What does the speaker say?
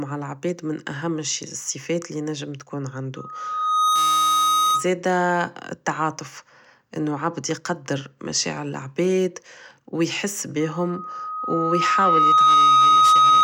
مع العباد من اهم الصفات اللي ينجم تكون عندو زادا التعاطف انو عبد يقدر مشاعر العباد و يحس بيهم و يحاول يتعامل مع المشاعر